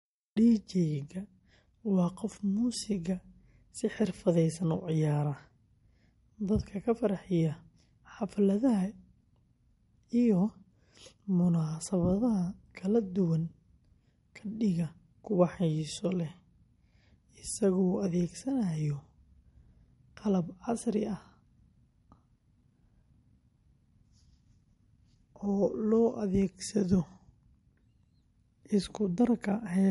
DJ-ga waa qof muusigga si xirfadeysan u ciyaara, dadka ka farxiya, xafladaha iyo munaasabadaha kala duwan ka dhiga kuwo xiiso leh, isagoo adeegsanaya qalab casri ah oo loo adeegsado isku darka